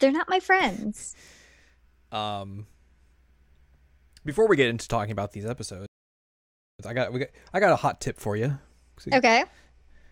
They're not my friends. um before we get into talking about these episodes, I got we got I got a hot tip for you. Okay.